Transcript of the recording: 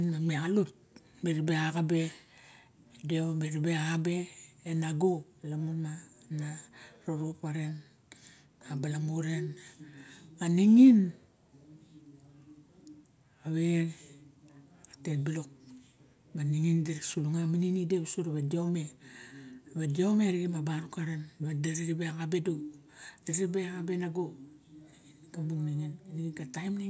ma ningin kave a tet bilok ma ningin di ra sulunga minin ide uso ra va deo me. Deo me arixen me barok karen. Ma di ribe axabe du, di rebe axabe nago ka bung ningin, ka taim